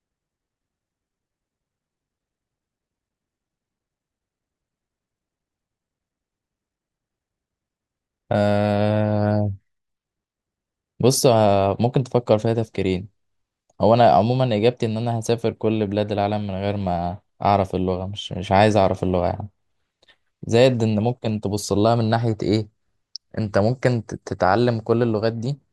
آه بص آه، ممكن تفكر فيها تفكيرين هو انا عموما اجابتي ان انا هسافر كل بلاد العالم من غير ما اعرف اللغه مش مش عايز اعرف اللغه يعني زائد ان ممكن تبص لها من ناحيه ايه انت ممكن ت- تتعلم كل اللغات دي